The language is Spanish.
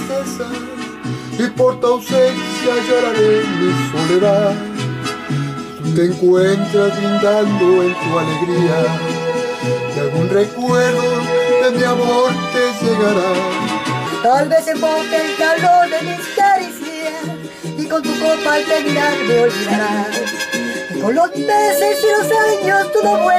tristeza y por tu ausencia lloraré mi soledad. te encuentras brindando en tu alegría y algún recuerdo de mi amor te llegará. Tal vez en el calor de mis caricias y con tu copa al terminar me olvidarás. Y con los meses y los años tú no